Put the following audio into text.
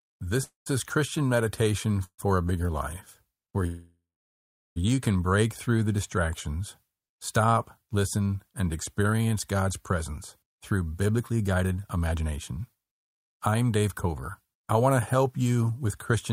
This is Christian Meditation for a Bigger Life, where you can break through the distractions, stop, listen, and experience God's presence through biblically guided imagination. I'm Dave Cover. I want to help you with Christian